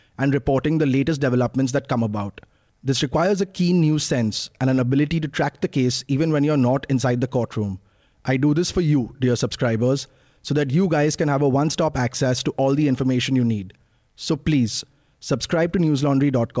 and reporting the latest developments that come about. This requires a keen news sense and an ability to track the case even when you're not inside the courtroom. I do this for you, dear subscribers, so that you guys can have a one stop access to all the information you need. So please, subscribe to newslaundry.com